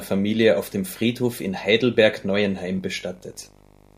Familie auf dem Friedhof in Heidelberg-Neuenheim bestattet.